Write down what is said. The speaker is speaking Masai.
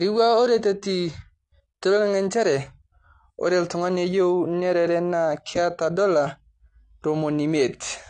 Eiriwua oratioti toling'ang'e njere ore olntung'ani oyieu niarare naa keeeta dola notmoni imiet